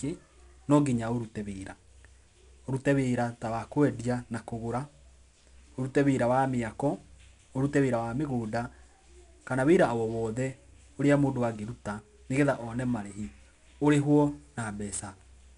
no nginya ũrute wĩra, ũrute wĩra ta wakwendia na kũgũra, ũrute wĩra wa mĩako, ũrute wĩra wa mĩgũnda, kana wĩra o wothe ũrĩa mũndũ angĩruta, nĩgetha one marĩhi, ũrĩhwo na mbeca